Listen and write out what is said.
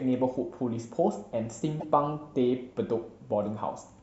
Neighbourhood Police Post and Simpang De Bedok Boarding House